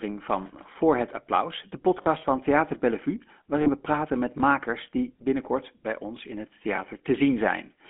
van Voor het Applaus, de podcast van Theater Bellevue, waarin we praten met makers die binnenkort bij ons in het theater te zien zijn.